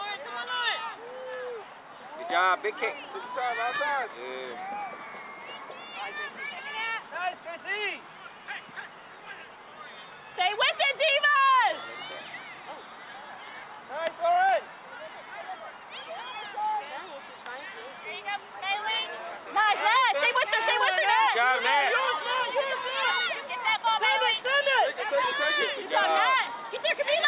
Come on, Lauren. Good job. Big kick. Good job. Outside. Good. Nice, Chrissy. Stay with it, Divas! Oh. Nice, Lauren! on Get that ball send it, send it. Get there,